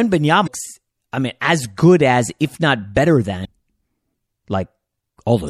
Wembanyama looks, I mean, as good as, if not better than like all those